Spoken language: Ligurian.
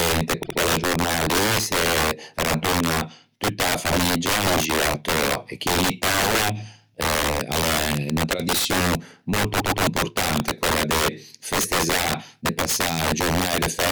inte quella giornâ lì se raduña tutta a famiggia in gio a-a töa e chì in Italia a l'é unna tradiçion molto importante quella de festezzâ, de passâ e giornæ de festa